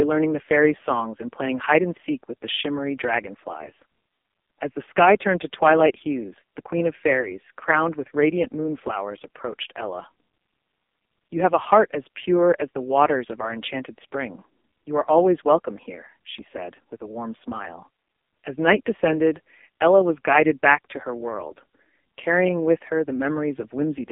learning the fairies' songs and playing hide and seek with the shimmery dragonflies. As the sky turned to twilight hues, the Queen of Fairies, crowned with radiant moonflowers, approached Ella. You have a heart as pure as the waters of our enchanted spring. You are always welcome here, she said, with a warm smile. As night descended, Ella was guided back to her world, carrying with her the memories of Whimsydale,